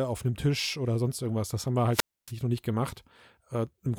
auf einem Tisch oder sonst irgendwas. Das haben wir halt noch nicht gemacht äh, im